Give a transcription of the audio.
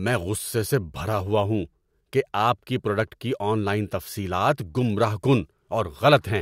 میں غصے سے بھرا ہوا ہوں کہ آپ کی پروڈکٹ کی آن لائن تفصیلات گمراہ کن اور غلط ہیں۔